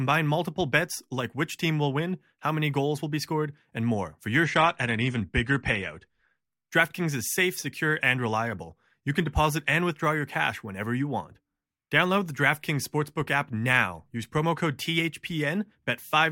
Combine multiple bets like which team will win, how many goals will be scored, and more for your shot at an even bigger payout. DraftKings is safe, secure, and reliable. You can deposit and withdraw your cash whenever you want. Download the DraftKings Sportsbook app now. Use promo code THPN, bet